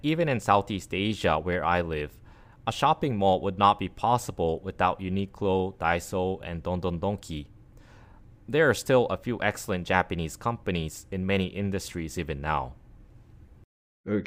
even in Southeast Asia, where I live, a shopping mall would not be possible without Uniqlo, Daiso, and Don Don Donki. There are still a few excellent Japanese companies in many industries even now.